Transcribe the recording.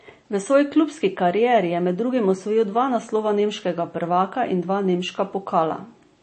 V svoji klubski karieri je med drugim osvojil dva naslova nemškega prvaka in dva nemška pokala.